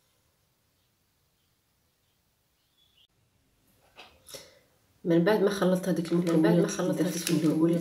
من بعد ما خلطت هذيك المكونات اللي درت في الاول